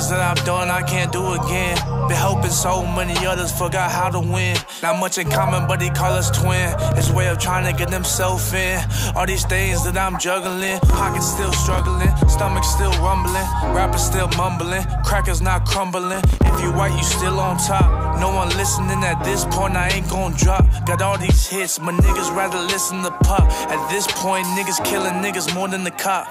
that I've done I can't do again. Been helping so many others, forgot how to win. Not much in common, but he call us twin. His way of trying to get himself in. All these things that I'm juggling, pockets still struggling, stomach still rumbling. Rappers still mumbling, crackers not crumbling. If you white, you still on top. No one listening at this point, I ain't gon' drop. Got all these hits, my niggas rather listen to pop. At this point, niggas killing niggas more than the cops.